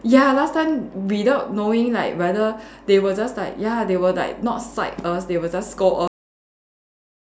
ya last time without knowing like rather they will just like ya they will like not side us they will just scold